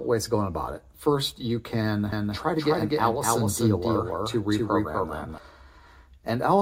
ways of going about it. First, you can try to get an Allison dealer to reprogram them. And